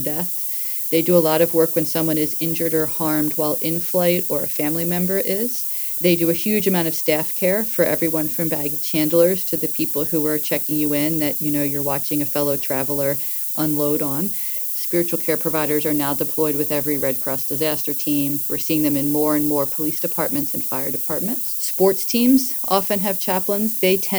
death. They do a lot of work when someone is injured or harmed while in flight or a family member is. They do a huge amount of staff care for everyone from baggage handlers to the people who are checking you in that you know you're watching a fellow traveler unload on. Spiritual care providers are now deployed with every Red Cross disaster team. We're seeing them in more and more police departments and fire departments. Sports teams often have chaplains. They tend